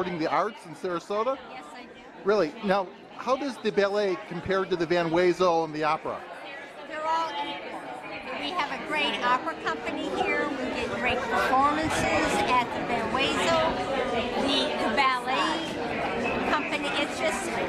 the arts in Sarasota. Yes, I do. Really? Now, how does the ballet compare to the Van Wezel and the opera? They're all equal. We have a great opera company here. We get great performances at the Van Wezel, the, the ballet company. It's just